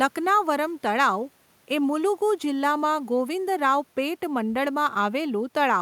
લક્નાવરમ તળાવ એ મુલુગુ જિલ્લામાં ગોવિંદરાવપેટ મંડળમાં આવેલું તળાવ